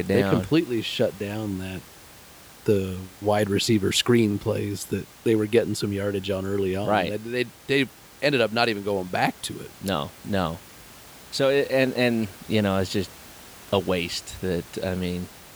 it down. They completely shut down that the wide receiver screen plays that they were getting some yardage on early on. Right. They they, they ended up not even going back to it. No, no. So it, and and you know it's just a waste that I mean